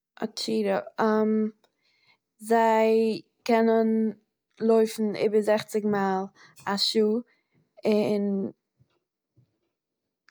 א טשיטע, זיי קענען לויפן איבער זעכציג מייל א שעה און